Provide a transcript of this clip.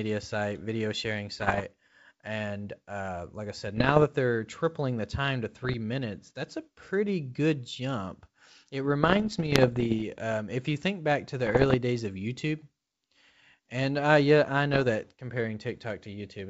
media site, video sharing site and uh, like I said, now that they're tripling the time to three minutes, that's a pretty good jump. It reminds me of the, um, if you think back to the early days of YouTube, and uh, yeah, I know that comparing TikTok to YouTube